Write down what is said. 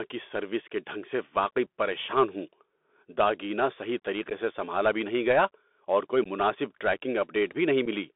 کی سروس کے ڈھنگ سے واقعی پریشان ہوں۔ داگینہ صحیح طریقے سے سنبھالا بھی نہیں گیا اور کوئی مناسب ٹریکنگ اپ ڈیٹ بھی نہیں ملی!